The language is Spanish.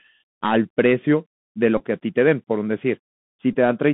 al precio de lo que a ti te den, por un decir. Si te dan treinta